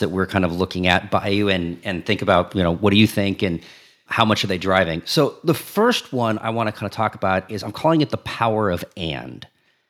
that we're kind of looking at by you and and think about you know what do you think and how much are they driving so the first one i want to kind of talk about is i'm calling it the power of and